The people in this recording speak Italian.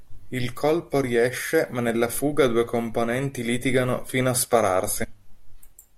Il colpo riesce ma nella fuga due componenti litigano fino a spararsi.